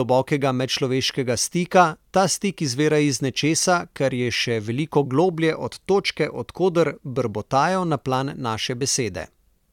globokega medčloveškega stika, ta stik izvira iz nečesa, kar je še veliko globlje od točke, od koder brbotajo na plan naše besede.